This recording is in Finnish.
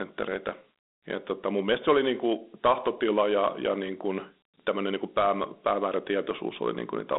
datacenttereitä. Ja tota, mun mielestä se oli niin kuin tahtotila ja, ja niin kuin tämmöinen niin kuin pää, päämäärätietoisuus oli niin kuin niitä